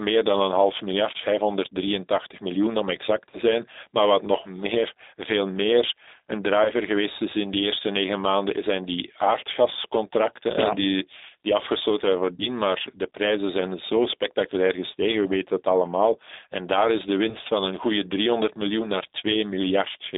meer dan een half miljard, 583 miljoen om exact te zijn. Maar wat nog meer, veel meer een driver geweest is in die eerste negen maanden, zijn die aardgascontracten eh, ja. die, die afgesloten werden voordien. Maar de prijzen zijn zo spectaculair gestegen, we weten het allemaal. En daar is de winst van een goede 300 miljoen naar 2 miljard